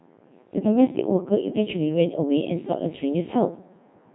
the domestic worker eventually ran away and sought a stranger's help